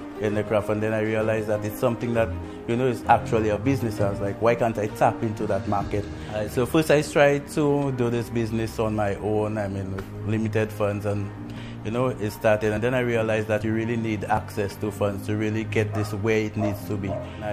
in the craft. And then I realized that it's something that, you know, is actually a business. I was like, why can't I tap into that market? So first I tried to do this business on my own, I mean, limited funds and you know, it started. And then I realized that you really need access to funds to really get this where it needs to be.